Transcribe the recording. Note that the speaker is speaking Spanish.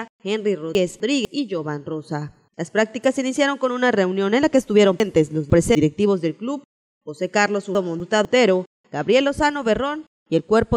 Henry Rodríguez y Jovan Rosa. Las prácticas se iniciaron con una reunión en la que estuvieron presentes los directivos del club, José Carlos Hurtado Montero, Gabriel Lozano Berrón y el cuerpo